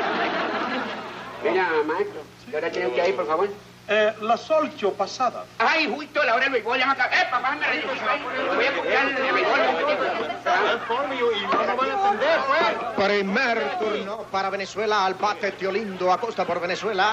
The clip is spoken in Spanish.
Mira, maestro, Yo ahora tienen que ir, por favor? Eh, las pasada Ay, justo la hora del béisbol, me acá. Eh, papá, me redujo. Voy a buscar el béisbol y no me a atender, pues. Primer turno para Venezuela al bate Teolindo, costa por Venezuela.